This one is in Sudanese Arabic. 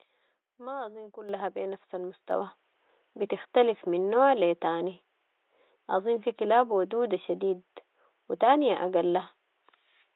ما اظن كلها بنفس المستوى، بتختلف من نوع لي تاني، اظن في كلاب ودودة شديد و تانية اقل.